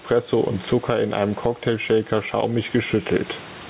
Espresso und Zucker in einem Cocktail-Shaker schaumig geschüttelt.